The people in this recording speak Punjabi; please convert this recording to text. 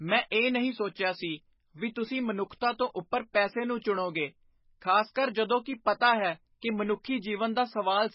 ਮੈਂ ਇਹ ਨਹੀਂ ਸੋਚਿਆ ਸੀ ਵੀ ਤੁਸੀਂ ਮਨੁੱਖਤਾ ਤੋਂ ਉੱਪਰ ਪੈਸੇ ਨੂੰ ਚੁਣੋਗੇ, ਖ਼ਾਸਕਰ ਜਦੋਂ ਕਿ ਪਤਾ ਹੈ ਕਿ ਮਨੁੱਖੀ ਜੀਵਨ ਦਾ ਸਵਾਲ